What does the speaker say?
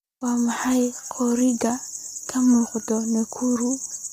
waa maxay qoriga ka muuqda nakuru